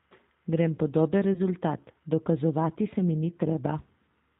Grem po dober rezultat, dokazovati se mi ni treba.